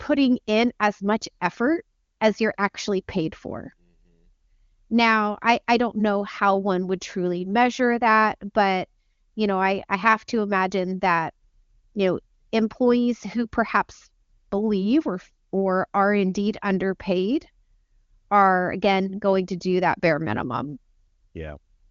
putting in as much effort as you're actually paid for. Mm-hmm. Now, I, I don't know how one would truly measure that, but you know, I, I have to imagine that, you know, employees who perhaps believe or or are indeed underpaid are again going to do that bare minimum. Yeah.